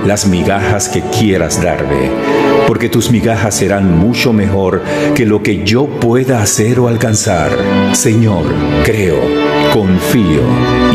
las migajas que quieras darme, porque tus migajas serán mucho mejor que lo que yo pueda hacer o alcanzar. Señor, creo, confío